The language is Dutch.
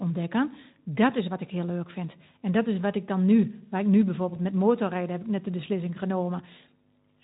ontdekken, dat is wat ik heel leuk vind. En dat is wat ik dan nu, waar ik nu bijvoorbeeld met motorrijden heb ik net de beslissing genomen.